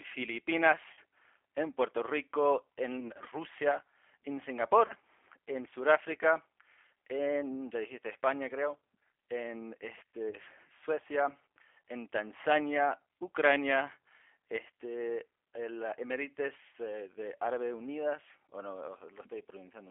Filipinas, en Puerto Rico, en Rusia, en Singapur, en Sudáfrica, en, ya dijiste, España creo, en este, Suecia, en Tanzania, Ucrania, este, el Emerites de, de Árabe Unidas, o lo estoy pronunciando